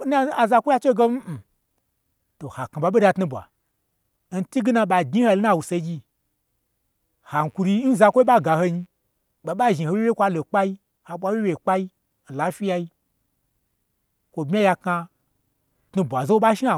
nna zakwoi ha chi ho ge mmm, to ha kna ɓa ɓoda tnubwa, n twuge na ɓa gnyi ho yanu n na wu se gyi. Hankuri n zakwoi ɓaga ho nyi ɓa ɓa zhni ho wyewyei kwa lo nkpai, ha ɓwa wye wyei n kpad n lafyiya yi, kwo bmya lo ha kn tnubwa oza n wo ɓa shni